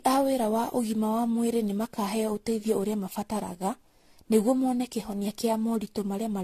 a wĩra wa ũgima wa mwĩrĩ nĩ makaheo ũteithio ũrĩa marabatara nĩguo mone kĩhoniakia moritũ marĩa